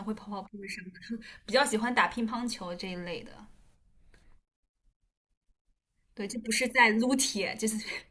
会跑跑步什么的，比较喜欢打乒乓球这一类的。对，就不是在撸铁，就是